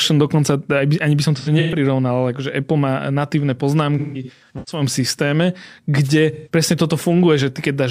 dokonca ani by som to že neprirovnal, ale akože Apple má natívne poznámky vo svojom systéme, kde presne toto funguje, že ty keď dáš